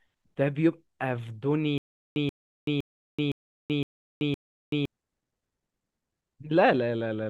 ده بيبقى في دنيا لا لا لا لا